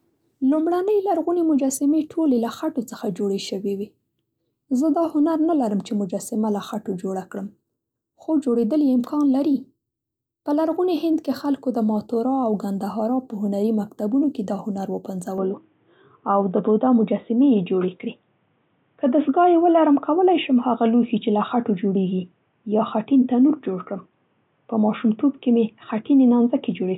لومړنۍ لرغونې مجسمې ټولې له خټو څخه جوړې شوې وې. زه دا هنر نه لرم چې مجسمه له خټو جوړه کړم خو جوړېدل یې امکان لري. په لرغوني هند کې خلکو د ماتورا او ګنده هارا په هنري مکتبونو کې دا هنر وپنځولو او د بودا مجسمې یې جوړې کړې. که دستګاه یې ولرم کولای شم هغه لوښي چې له خټو جوړېږي یا خټین تنور جوړ کړم. په ماشومتوب کې مې خټینې نانځکې جوړې